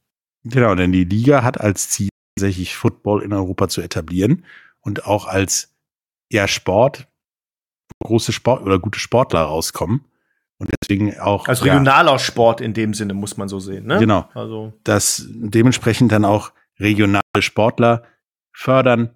Genau, denn die Liga hat als Ziel tatsächlich Football in Europa zu etablieren und auch als eher Sport, wo große Sport oder gute Sportler rauskommen und deswegen auch als regionaler ja, Sport in dem Sinne muss man so sehen, ne? Genau. Also dass dementsprechend dann auch regionale Sportler fördern,